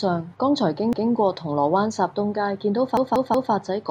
上剛才經過銅鑼灣霎東街見到發仔哥